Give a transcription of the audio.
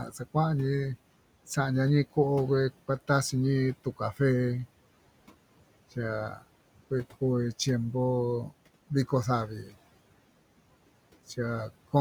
kuañi xaña ñikoyi kuataxini tuu café, cha'a kue koi chiempo viko xavii chakoín